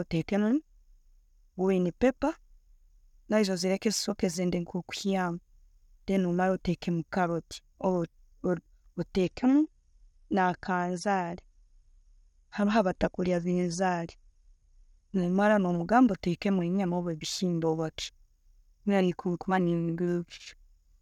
otekemu green pepper, nazo ozireke zisoke zende nkokuyamu. Then omare otekemu carrot, otekemu nakanzari, haroho abatakulya bunzari no mara no mugamba atekemu enyama orba ebihimba orba ki, nyonwe.